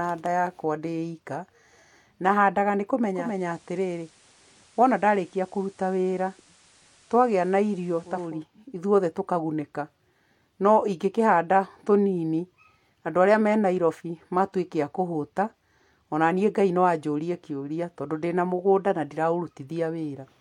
na nda yakwa ndĩ ika, na handaga nĩ kũmenya atĩrĩ, wona ndarĩkia kũruta wĩra wona tuona irio ta bũrũri ithuothe tũkagunĩka, no ingĩhanda tũnini andũ aria me Nairobi nimambĩrĩria kũhũta onanie ngai no anjũrie kĩũria tondũ ndĩna mũgũnda na ndiraũrutithia wĩra.